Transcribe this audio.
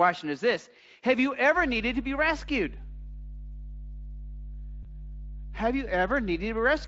question is this Have you ever needed to be rescued? Have you ever needed to be rescued?